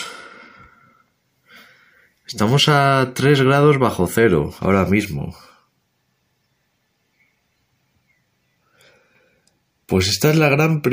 Estamos a 3 grados bajo cero ahora mismo. Pues esta es la gran